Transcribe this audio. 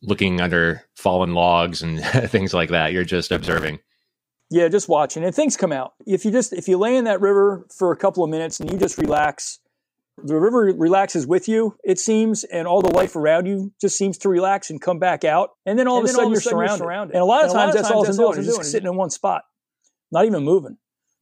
looking under fallen logs and things like that. You're just observing. Yeah, just watching. And things come out. If you just if you lay in that river for a couple of minutes and you just relax, the river relaxes with you, it seems, and all the life around you just seems to relax and come back out. And then all of a sudden you're surrounded. And a lot of times that's all I'm doing is just sitting in one spot, not even moving.